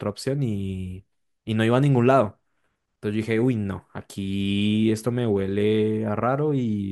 opción y, y no iba a ningún lado. Entonces yo dije, uy, no, aquí esto me huele a raro y